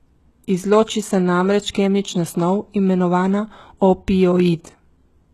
Izloči se namreč kemična snov, imenovana opioid.